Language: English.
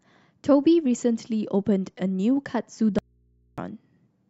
Tobi recently opened a new Katsudon restaurant